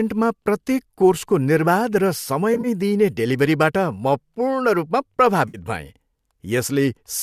प्रत्येक कोर्सको निर्बाध र समयमै दिइने डेलिभरीबाट म पूर्ण रूपमा प्रभावित भएँ, यसले